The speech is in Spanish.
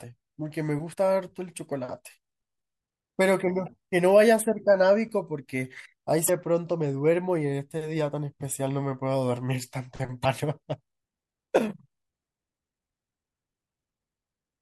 porque me gusta harto el chocolate. Pero que no, que no vaya a ser canábico porque ahí de pronto me duermo y en este día tan especial no me puedo dormir tan temprano.